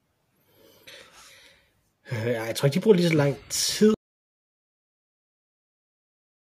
Jeg tror ikke, de bruger lige så lang tid